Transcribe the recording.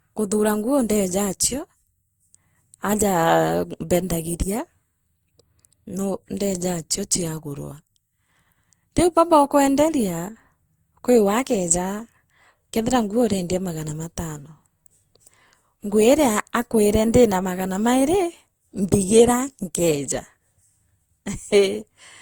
kuuthura nguu ndeeja achio ajaa mbedagiria nuu ndeeja ochio chiagurwa riu baaba ukweenderia kwiwe akeeja kethra nguu urienda magara matano nguu iria akwire eena magana mairi mbigira nkeeja hhii